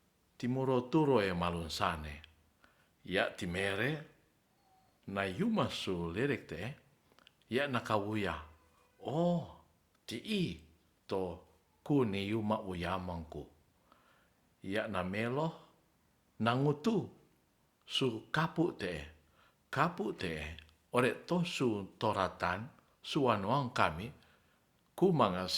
Timoro turoe malo sane ya ri mere nayuma su lirik te'e ya manakawuyah oo ti'i to kunei yuma woyamangko ya namelo nangutu su kapuk te'e kapuk te'e ore to su toratan suanuwang kami ku mangase